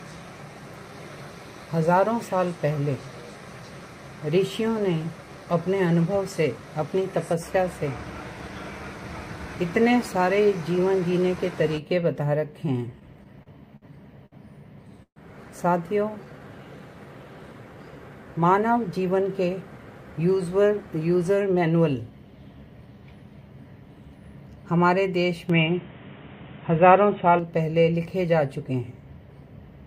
हजारों साल पहले ऋषियों ने अपने अनुभव से अपनी तपस्या से इतने सारे जीवन जीने के तरीके बता रखे हैं साथियों मानव जीवन के यूजर यूज़र मैनुअल हमारे देश में हज़ारों साल पहले लिखे जा चुके हैं